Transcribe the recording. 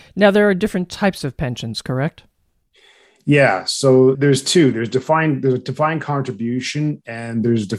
Now, there are different types of pensions, correct? Yeah, so there's two. There's defined there's a defined contribution and there's